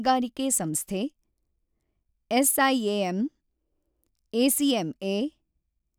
ಕೈಗಾರಿಕೆ ಸಂಸ್ಥೆ, SIAM, ACMA,